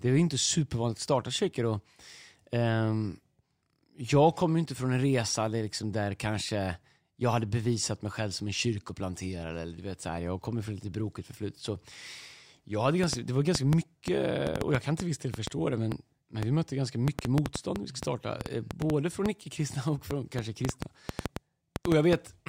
det var inte supervanligt att starta kyrkor. Och, um, jag kom inte från en resa liksom, där kanske jag hade bevisat mig själv som en kyrkoplanterare. Eller, du vet, så här, jag kommer från lite brokigt förflutet. jag hade ganska, det var ganska mycket, och jag kan till viss del förstå det, men men vi mötte ganska mycket motstånd när vi skulle starta. Eh, både från icke-kristna och från kanske kristna. Och jag vet, jag